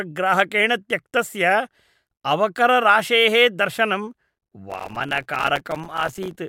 ग्राहकेण त्यक्तस्य अवकरराशेः दर्शनं वमनकारकम् आसीत्।